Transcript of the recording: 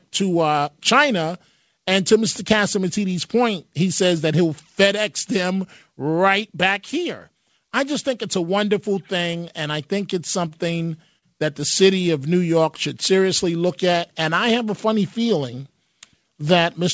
to uh, China. And to Mr. Catsimatidis' point, he says that he'll FedEx them right back here. I just think it's a wonderful thing, and I think it's something that the city of New York should seriously look at. And I have a funny feeling that Mr.